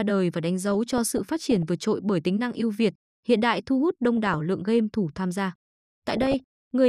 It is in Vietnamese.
đời và đánh dấu cho sự phát triển vượt trội bởi tính năng ưu việt, hiện đại thu hút đông đảo lượng game thủ tham gia. Tại đây, người